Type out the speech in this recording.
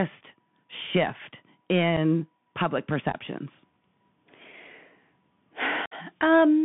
biggest shift in public perceptions? Um,